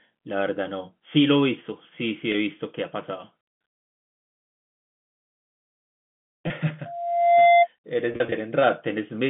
La verdad, no. Sí lo he visto, sí, sí he visto que ha pasado. Eres de hacer en rat, en Smith,